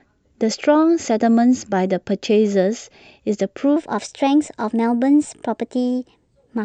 the strong settlements by the purchasers is the proof of the strength of Melbourne's property